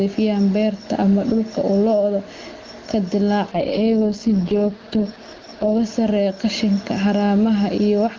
nadiifiyaan beerta ama dhulka uu loddu ka dillaacay, iyaga oo si joogto ah uga saaraya qashinka, haramaha, iyo wax